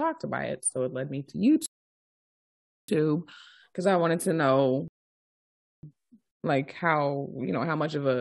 shocked by it. So it led me to YouTube because I wanted to know, like, how you know how much of a